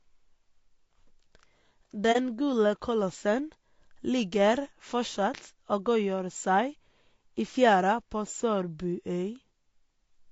Den gule kolossen ligger fortsatt og godgjør seg i fjæra på Sørbuøy.